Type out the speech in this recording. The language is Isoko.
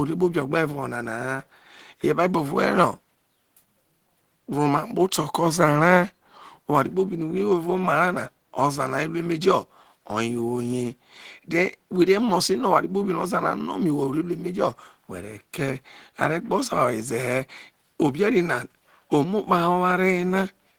re kpobi ogbe̱ vre̱ onana ha e ebinibo ve we̱ no̱ ro makpoto̱ ke̱ o̱za ra oware kpobi no̱ we wo eva oma ra oye woye then we̱ re̱ mo̱ se oware kpobi no oza no mi owhe̱ we̱re̱ kei are̱ gbo̱ o̱za oweze obe e̱ri na omu kpiho ohare ye na